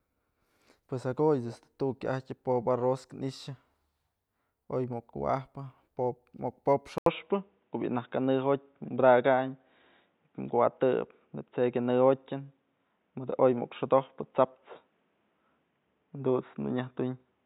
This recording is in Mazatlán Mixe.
Pues jaduyë ëch pop arroz ajtyë i'ixë oy muk wa'ajpë muk pop xoxpë ko'o bi'i kanë jotyë padakañ, kuatëp tse'ey kanë jotyë, mëdë oy muk xodojpë t'sapsëjadun ëjt's nyaj tunyë.